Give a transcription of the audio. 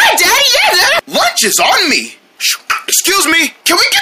daddy, yeah, daddy. Lunch is on me. Excuse me, can we get